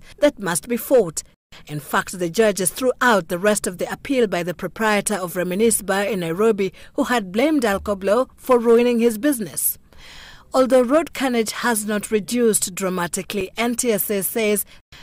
that must be fought. In fact, the judges threw out the rest of the appeal by the proprietor of Reminisce Bar in Nairobi, who had blamed Alcoblow for ruining his business. Although road carnage has not reduced dramatically, NTSA says